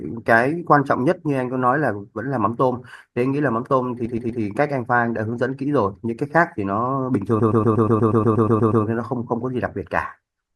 cái quan trọng nhất như anh có nói là vẫn là mắm tôm thế anh nghĩ là mắm tôm thì cách anh pha anh đã hướng dẫn kỹ rồi những cái khác thì nó bình thường thì nó không không có gì đặc biệt cả